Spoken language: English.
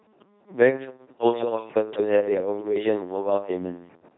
banks also offered to have their own version of mobile payments